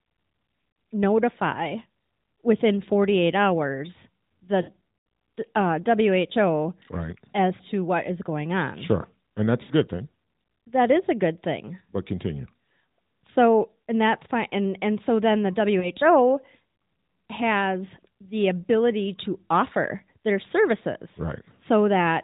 notify within 48 hours the uh, WHO right. as to what is going on. Sure. And that's good thing. That is a good thing. But continue. So, and that's fine. And, and so then the WHO has the ability to offer their services. Right. So that